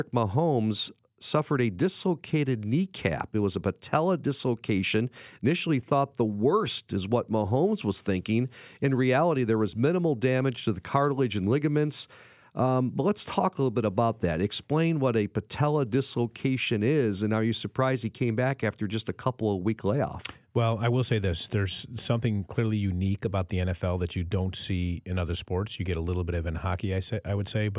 Mahomes suffered a dislocated kneecap. It was a patella dislocation. Initially thought the worst is what Mahomes was thinking. In reality, there was minimal damage to the cartilage and ligaments. Um, but let's talk a little bit about that. Explain what a patella dislocation is, and are you surprised he came back after just a couple of week layoff? Well, I will say this there's something clearly unique about the NFL that you don't see in other sports. You get a little bit of in hockey, I, say, I would say, but